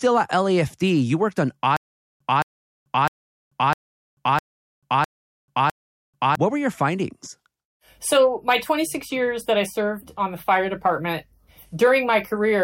still at LAFD, you worked on audits What were your findings? So, my 26 years that I served on the fire department, during my career,